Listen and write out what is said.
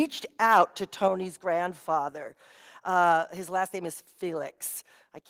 reached out to Tony's grandfather. Uh, his last name is Felix. I